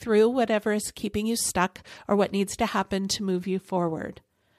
through whatever is keeping you stuck or what needs to happen to move you forward.